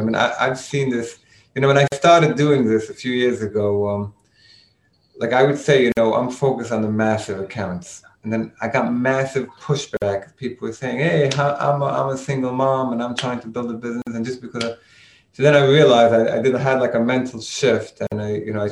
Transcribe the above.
mean, I, have seen this. You know, when I started doing this a few years ago, um, like I would say, you know, I'm focused on the massive accounts. And then I got massive pushback. People were saying, hey, I'm a, I'm a single mom and I'm trying to build a business. And just because, I, so then I realized I, I did had like a mental shift and I, you know, I